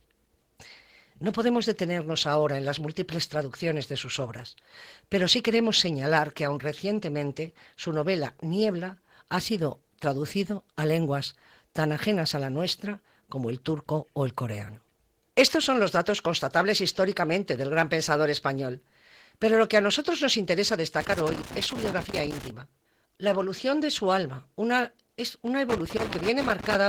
No podemos detenernos ahora en las múltiples traducciones de sus obras, pero sí queremos señalar que aún recientemente su novela Niebla ha sido traducido a lenguas tan ajenas a la nuestra como el turco o el coreano. Estos son los datos constatables históricamente del gran pensador español, pero lo que a nosotros nos interesa destacar hoy es su biografía íntima, la evolución de su alma, una es una evolución que viene marcada